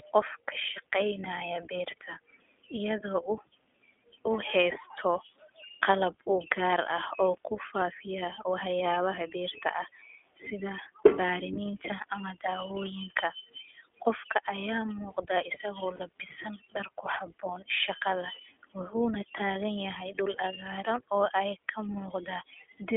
qof ka shaqeynayo berta iyado u heysto qalab kufilan oo waybaha berta ah ,sidha bedinta, wuxuna taganyahay dhul abara kamuqda dir